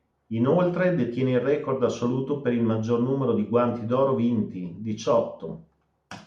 Inoltre detiene il record assoluto per il maggior numero di Guanti d'oro vinti, diciotto.